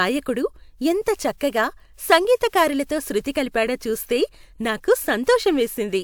గాయకుడు ఎంత చక్కగా సంగీతకారులతో శృతి కలిపాడో చూస్తే నాకు సంతోషం వేసింది.